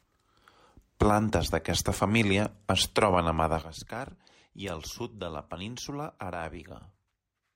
Plantes d'aquesta família es troben a Madagascar i al sud de la Península Aràbiga.